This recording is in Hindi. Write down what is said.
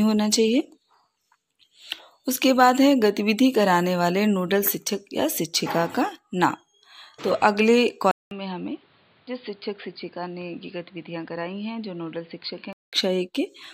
होना चाहिए उसके बाद है गतिविधि कराने वाले नोडल शिक्षक या शिक्षिका का नाम तो अगले कॉलम में हमें जिस शिक्षक शिक्षिका ने ये गतिविधियाँ कराई हैं जो नोडल शिक्षक हैं कक्षा एक के